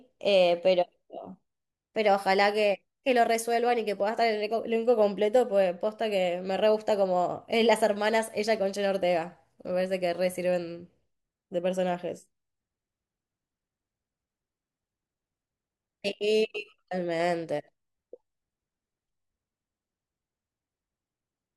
Eh, pero, pero ojalá que, que lo resuelvan y que pueda estar el elenco el elenco completo, pues posta que me re gusta como eh, las hermanas, ella con Jenna Ortega. Me parece que re sirven de personajes. Sí, totalmente.